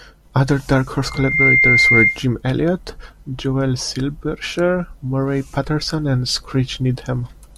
Other Dark Horse collaborators were Jim Elliot, Joel Silbersher, Murray Paterson and Skritch Needham.